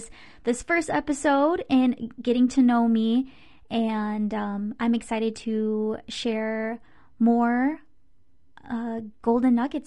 this first episode and getting to know me. And um, I'm excited to share more uh, golden nuggets